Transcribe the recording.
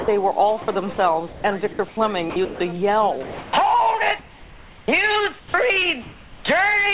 they were all for themselves. And Victor Fleming used to yell, "Hold it, you three dirty